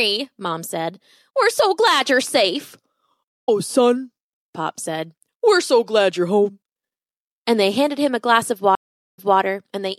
Mom said. We're so glad you're safe. Oh, son, Pop said. We're so glad you're home. And they handed him a glass of water, and they